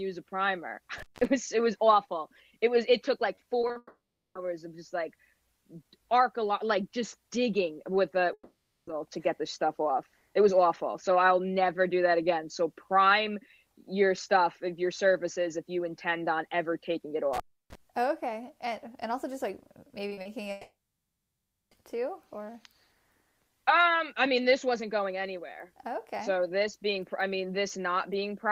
use a primer." was it was awful. It was it took like four or hours of just like arc a lot, like just digging with a chisel to get the stuff off. It was awful. So I'll never do that again. So prime your stuff, if your services, if you intend on ever taking it off. Oh, okay, and and also just like maybe making it too, or. Um, I mean, this wasn't going anywhere. Okay. So this being, I mean, this not being